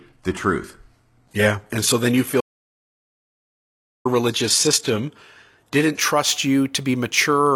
the truth. Yeah. And so then you feel religious system didn't trust you to be mature